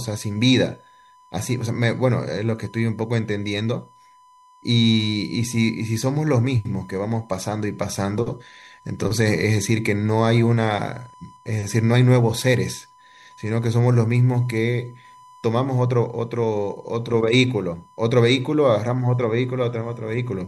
sea, sin vida. Así, o sea, me- bueno, es lo que estoy un poco entendiendo. Y, y si, y si somos los mismos que vamos pasando y pasando, entonces es decir que no hay una, es decir, no hay nuevos seres, sino que somos los mismos que tomamos otro, otro, otro vehículo, otro vehículo, agarramos otro vehículo, otro, otro vehículo.